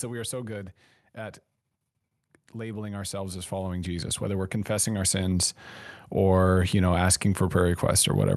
that we are so good at labeling ourselves as following Jesus, whether we're confessing our sins or you know asking for prayer requests or whatever,